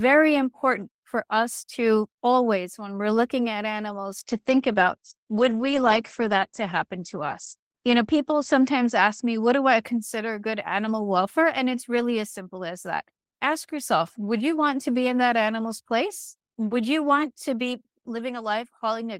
very important for us to always, when we're looking at animals, to think about would we like for that to happen to us? You know, people sometimes ask me, what do I consider good animal welfare? And it's really as simple as that. Ask yourself, would you want to be in that animal's place? Would you want to be living a life hauling a